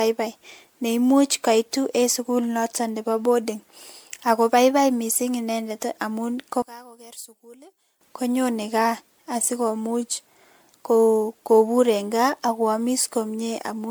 baibai. Ne imuch kaitu en sugul notok nebo boarding. Ako baibai mising inendet amun kokakoker sugul. konyone gaa, asikomuch kobur en gaa, ako amis komyee, amun